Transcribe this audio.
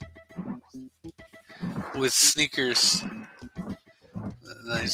with sneakers. Now he's